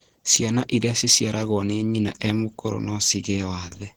Ciana iria iciaragwo ni nyina e mũkũrũ nocigie na wathe